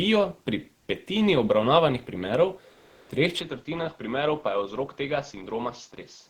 pri petini obravnavanih primerov, v treh četrtinah primerov, pa je vzrok tega sindroma stres.